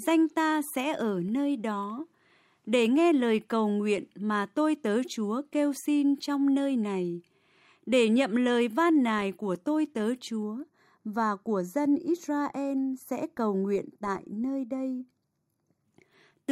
danh ta sẽ ở nơi đó, để nghe lời cầu nguyện mà tôi tớ Chúa kêu xin trong nơi này, để nhậm lời van nài của tôi tớ Chúa và của dân Israel sẽ cầu nguyện tại nơi đây